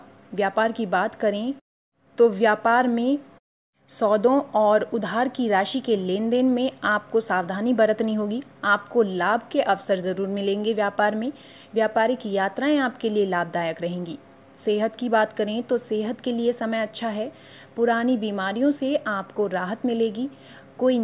व्यापार की बात करें तो व्यापार में सौदों और उधार की राशि के लेन देन में आपको सावधानी बरतनी होगी आपको लाभ के अवसर ज़रूर मिलेंगे व्यापार में व्यापारिक यात्राएं आपके लिए लाभदायक रहेंगी सेहत की बात करें तो सेहत के लिए समय अच्छा है पुरानी बीमारियों से आपको राहत मिलेगी कोई